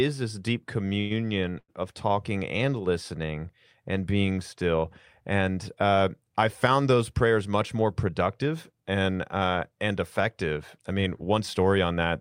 is this deep communion of talking and listening and being still and uh, i found those prayers much more productive and uh, and effective i mean one story on that